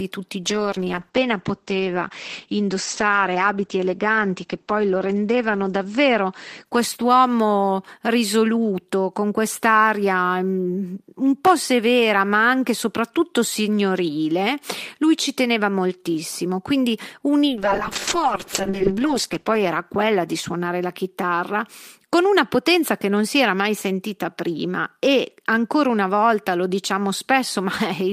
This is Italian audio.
di tutti i giorni, appena poteva indossare abiti eleganti che poi lo rendevano davvero questo quest'uomo risoluto, con quest'aria mm, un po' severa, ma anche e soprattutto signorile, lui ci teneva moltissimo, quindi univa la forza del blues, che poi era quella di suonare la chitarra, con una potenza che non si era mai sentita prima e ancora una volta lo diciamo spesso, ma il